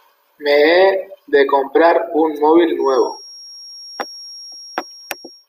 Me he de comprar un móvil nuevo.